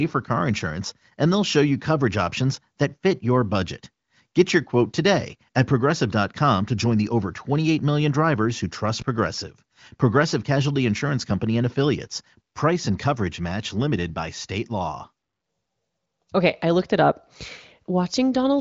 for car insurance, and they'll show you coverage options that fit your budget. Get your quote today at progressive.com to join the over 28 million drivers who trust Progressive. Progressive Casualty Insurance Company and Affiliates. Price and coverage match limited by state law. Okay, I looked it up. Watching Donald